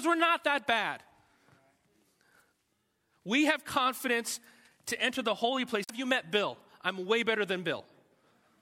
we're not that bad. We have confidence to enter the holy places you met Bill? I'm way better than Bill.